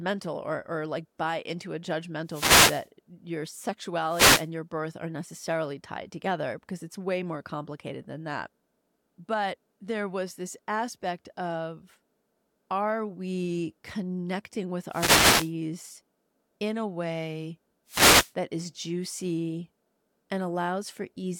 judgmental or or like buy into a judgmental view that your sexuality and your birth are necessarily tied together because it's way more complicated than that. But there was this aspect of are we connecting with our bodies in a way that is juicy and allows for easy